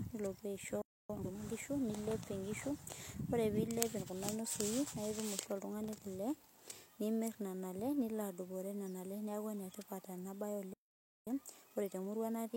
aisho enkurma inkishu nintobir inkishu. Oree piilep kuna nusui naitum oshi oltung'ani kule nimirr nena ale nilo adupore nena ale niaku enetipat ena bae oleng. Ore temurwa natii